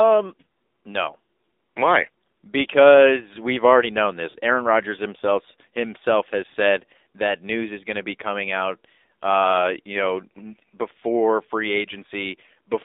Um, no. Why? Because we've already known this. Aaron Rodgers himself himself has said that news is going to be coming out. Uh, you know, before free agency,